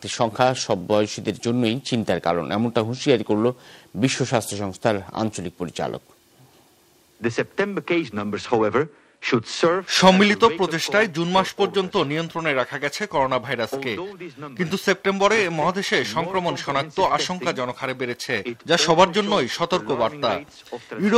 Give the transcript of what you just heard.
সংখ্যা সব বয়সীদের জন্যই চিন্তার কারণ এমনটা হুঁশিয়ারি করল বিশ্ব স্বাস্থ্য সংস্থার আঞ্চলিক পরিচালক The September case numbers, however, সম্মিলিত প্রচেষ্টায় জুন মাস পর্যন্ত নিয়ন্ত্রণে রাখা গেছে করোনা ভাইরাসকে কিন্তু সেপ্টেম্বরে মহাদেশে সংক্রমণ শনাক্ত আশঙ্কাজনক হারে বেড়েছে যা সবার জন্যই সতর্ক বার্তা